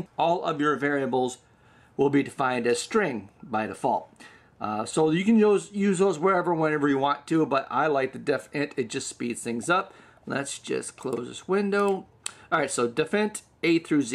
All of your variables will be defined as string by default. Uh, so you can use, use those wherever, whenever you want to, but I like the def int, it just speeds things up. Let's just close this window. All right, so def int A through